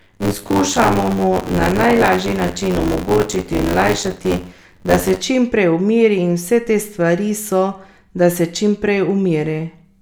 In skušamo mu na najlažji način omogočiti in olajšati, da se čimprej umiri in vse te stvari so, da se čimprej umiri.